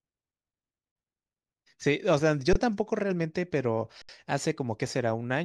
Sí, o sea, yo tampoco realmente, pero hace como que será un